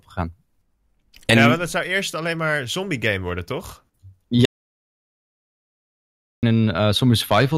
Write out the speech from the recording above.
gegaan. En... Ja, want het zou eerst alleen maar zombie game worden, toch? Ja, een eh, zombie survival